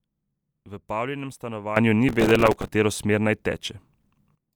V Pavlinem stanovanju ni vedela, v katero smer naj teče.